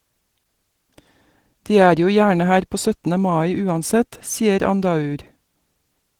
De er jo gjerne her på 17. mai uansett, sier Andaur.